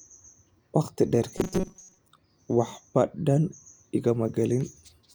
"Waqti dheer ka dib, waxba dan igama gelin.